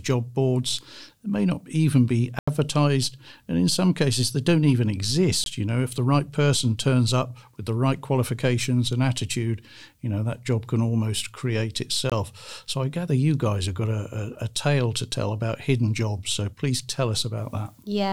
job boards, they may not even be advertised, and in some cases, they don't even exist. You know, if the right person turns up with the right qualifications and attitude, you know, that job can almost create itself. So, I gather you guys have got a, a, a tale to tell about hidden jobs. So, please tell us about that. Yeah.